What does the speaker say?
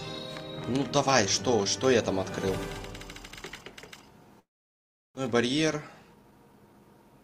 давай, что, что я там открыл? барьер.